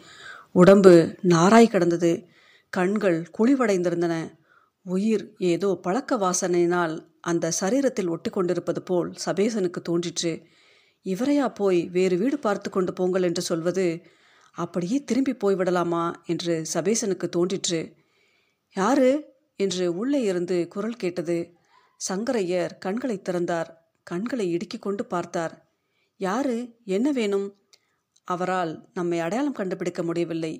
உடம்பு நாராய் கிடந்தது கண்கள் குழிவடைந்திருந்தன உயிர் ஏதோ பழக்க வாசனையினால் அந்த சரீரத்தில் ஒட்டி கொண்டிருப்பது போல் சபேசனுக்கு தோன்றிற்று இவரையா போய் வேறு வீடு பார்த்து கொண்டு போங்கள் என்று சொல்வது அப்படியே திரும்பி போய்விடலாமா என்று சபேசனுக்கு தோன்றிற்று யாரு என்று உள்ளே இருந்து குரல் கேட்டது சங்கரையர் கண்களை திறந்தார் கண்களை இடுக்கிக் கொண்டு பார்த்தார் யாரு என்ன வேணும் அவரால் நம்மை அடையாளம் கண்டுபிடிக்க முடியவில்லை